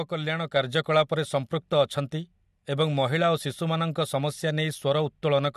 ମାନବକଲ୍ୟାଣ କାର୍ଯ୍ୟକଳାପରେ ସମ୍ପୃକ୍ତ ଅଛନ୍ତି ଏବଂ ମହିଳା ଓ ଶିଶୁମାନଙ୍କ ସମସ୍ୟା ନେଇ ସ୍ୱର ଉତ୍ତୋଳନ